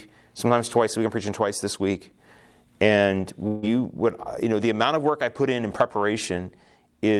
sometimes twice a week, I'm preaching twice this week. And when you, when, uh, you know, the amount of work I put in in preparation